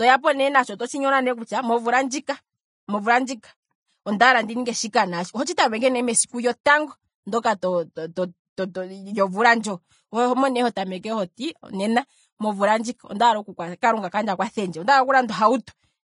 toyapo ne natsho totshi nyola ne kutya omvula ndjika ondaala ndi ninge shika naashika, oho tshi tameke ne mesiku lyotango, toka to- to- lyomvula ndjo, omo ne hotameke hoti, nena omvula ndji ondaala kalunga kandje akwathendje ondaala okulanda ohauto,